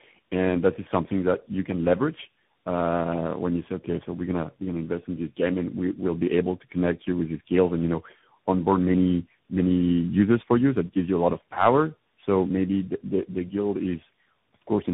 and that is something that you can leverage uh, when you say, okay, so we're gonna we're gonna invest in this game, and we will be able to connect you with these guilds, and you know, onboard many many users for you. That gives you a lot of power. So maybe the, the, the guild is, of course, an